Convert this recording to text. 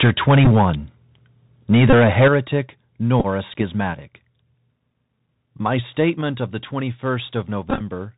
21 Neither a Heretic nor a Schismatic. My statement of the 21st of November,